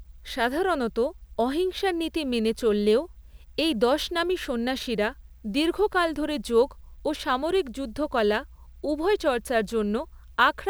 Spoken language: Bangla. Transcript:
সাধারণত অহিংসার নীতি মেনে চললেও, এই দশনামী সন্ন্যাসীরা দীর্ঘকাল ধরে যোগ ও সামরিক যুদ্ধ কলা, উভয় চর্চার জন্য আখড়া